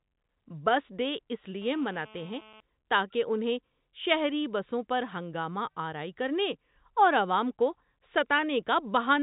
بس ڈے اس لیے مناتے ہیں تاکہ انہیں شہری بسوں پر ہنگامہ آرائی کرنے اور عوام کو ستانے کا بہانہ